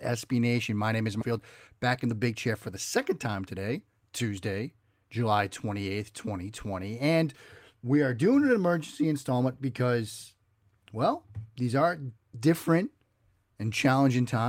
SB Nation. My name is Mark Schofield, back in the big chair for the second time today, Tuesday, July 28th, 2020. And we are doing an emergency installment because, well, these are different and challenging